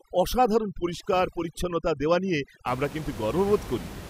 অসাধারণ পরিষ্কার পরিচ্ছন্নতা দেওয়া নিয়ে আমরা কিন্তু গর্ববোধ করি।